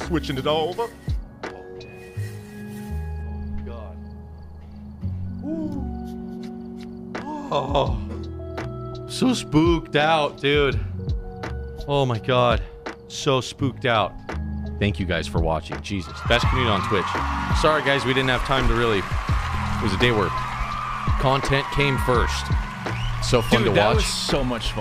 switching it over. Oh, God. Ooh. Oh. so spooked out, dude. Oh my God. So spooked out. Thank you guys for watching. Jesus. Best community on Twitch. Sorry guys, we didn't have time to really. It was a day where content came first so fun Dude, to that watch. That was so much